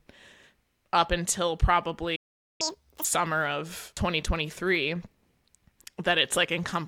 up until probably the summer of 2023 that it's like